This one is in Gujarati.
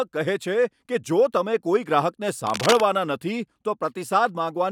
કહે છે કે, જો તમે કોઈ ગ્રાહકને સાંભળવાના નથી, તો પ્રતિસાદ માંગવાની